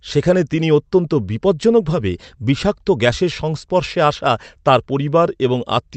সেখানে তিনি অত্যন্ত বিপজ্জনক ভাবে বিষাক্ত গ্যাসের সংস্পর্শে আসা তাঁর পরিবার এবং